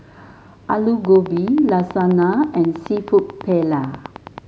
Alu Gobi Lasagna and seafood Paella